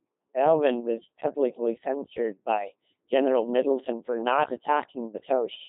Irvine was publicly censured by General Middleton for not attacking Batoche.